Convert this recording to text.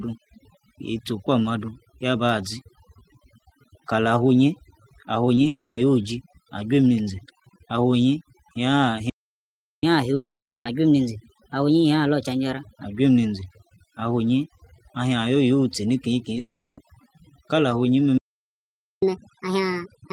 ado yie-tie oku ama ado yaba zi kalah afuyi afuyi ayu-jie nezi afuyi yia ashe-onyin ajun nezi afuni yia-alor ocha-charah ajun ni-zi afuyi ahim ayo-yo ufie ni-keyi kala afuyi meme ahia ahia atie